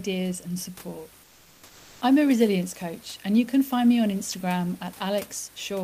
ideas, and support. I'm a resilience coach, and you can find me on Instagram at Alex Shore